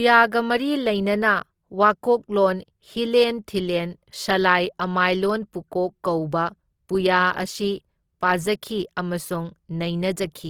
ꯄꯨꯌꯥꯒ ꯃꯔꯤ ꯂꯩꯅꯅ ꯋꯣꯀꯣꯛꯂꯣꯟ ꯍꯤꯂꯦꯟ ꯊꯤꯂꯦꯟ ꯁꯂꯥꯏ ꯑꯃꯥꯏꯂꯣꯟ ꯄꯨꯀꯣꯛ ꯀꯧꯕ ꯄꯨꯌꯥ ꯑꯁꯤ ꯄꯥꯖꯈꯤ ꯑꯃꯁꯨꯡ ꯅꯩꯅꯖꯈꯤ꯫